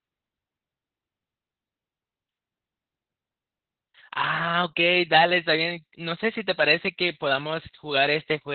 Ah, ok, dale, está bien. No sé si te parece que podamos jugar este